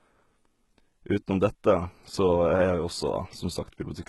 Utenom dette så er jeg jo også, da, som sagt, bibliotekar.